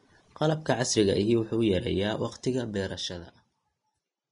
Qalabka casriga ahi wuxuu yareeyaa wakhtiga beerashada.